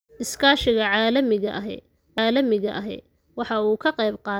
Iskaashiga caalamiga ahi waxa uu ka qayb